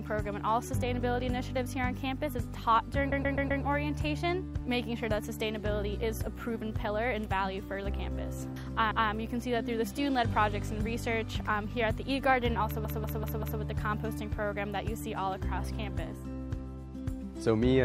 program and all sustainability initiatives here on campus is taught during orientation, making sure that sustainability is a proven pillar and value for the campus. Um, you can see that through the student-led projects and research um, here at the eGarden, also with the composting program that you see all across campus. So me